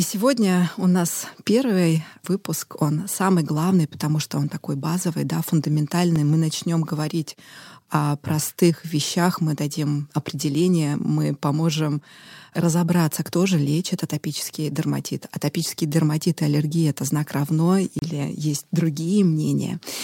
сегодня у нас первый выпуск, он самый главный, потому что он такой базовый, да, фундаментальный. Мы начнем говорить о простых вещах, мы дадим определение, мы поможем разобраться, кто же лечит атопический дерматит. Атопический дерматит и аллергия — это знак равно или есть другие мнения.